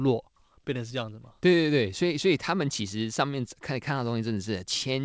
落，变成是这样子吗？对对对，所以所以他们其实上面看看到东西真的是千